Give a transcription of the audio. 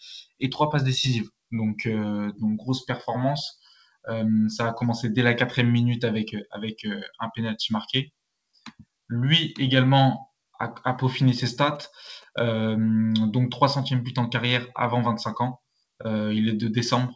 et trois passes décisives. Donc donc grosse performance. ça a commencé dès la quatrième minute avec avec un penalty marqué. Lui également a peaufiner ses stats. Euh, donc trois centièmes but en carrière avant 25 ans. Euh, il est de décembre,